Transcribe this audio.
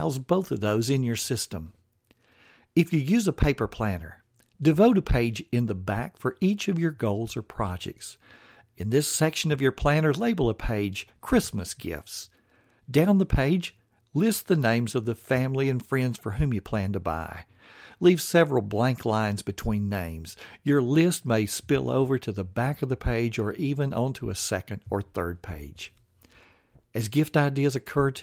both of those in your system. If you use a paper planner, devote a page in the back for each of your goals or projects. In this section of your planner, label a page Christmas Gifts. Down the page, list the names of the family and friends for whom you plan to buy. Leave several blank lines between names. Your list may spill over to the back of the page or even onto a second or third page. As gift ideas occur to